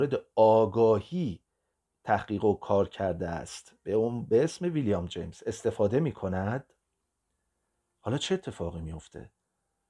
آگاهی تحقیق و کار کرده است به, اون به اسم ویلیام جیمز استفاده می کند حالا چه اتفاقی میفته؟